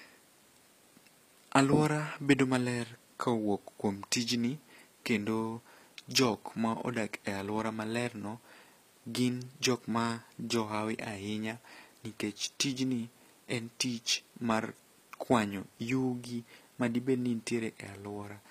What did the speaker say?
Alwora bedo maler kowuok kuom tijni kendo jokma odak e alwora malerno gin jokma jo hawi ahinya nikech tijni en tich mar kwanyo yugi madibedni nitiere e alwora.